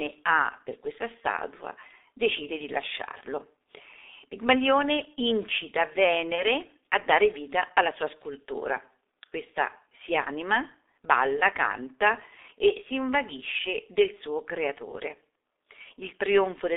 ha per questa statua, decide di lasciarlo. Pigmalione incita Venere a dare vita alla sua scultura. Questa si anima, balla, canta e si invaghisce del suo creatore. Il trionfo